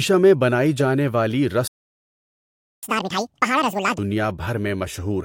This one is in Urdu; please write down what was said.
میں بنائی جانے والی رس دار مٹھائی پہاڑہ رسگلہ دنیا بھر میں مشہور